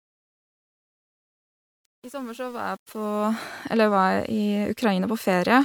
I sommer så var jeg på eller var jeg i Ukraina på ferie.